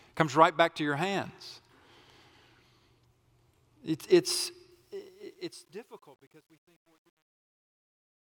comes right back to your hands. It, it's, it's difficult because we think, well, you know, does forgiving